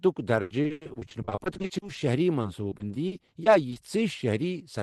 خٕطک درجہٕ وُچھنہٕ باپتھ، گٔژِھو شہری منصوٗبہٕ بندی یا یِتھۍسٕے شہری